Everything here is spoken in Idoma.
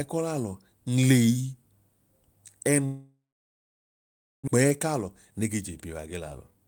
k'ọlalọ nwuleyi ẹnọk ukpẹẹ ẹkaalọ ne ge je biwa ge la lọ.